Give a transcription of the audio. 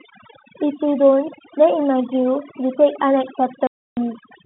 if we don't then in my view we take unacceptable risks